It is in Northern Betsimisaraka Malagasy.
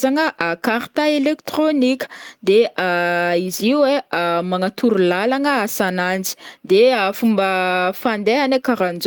carte electronique, izy i e magnatoro lalagna asan'anjy, de fomba fandehany hoe karahanjao